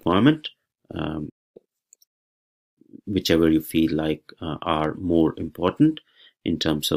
requirement um, whichever you feel like uh, are more important in terms of